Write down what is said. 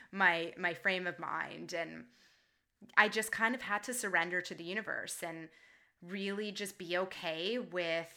my my frame of mind and I just kind of had to surrender to the universe and really just be okay with